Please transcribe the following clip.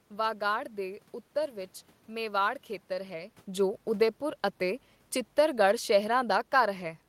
ਵਾਗਾੜ ਦੇ ਉੱਤਰ ਵਿੱਚ ਮੇਵਾੜ ਖੇਤਰ ਹੈ, ਜੋ ਉਦੈਪੁਰ ਅਤੇ ਚਿੱਤਰਗੜ੍ਹ ਸ਼ਹਿਰਾਂ ਦਾ ਘਰ ਹੈ।